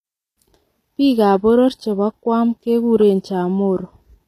Biik ab boror chebo Guam keguren Chamorro.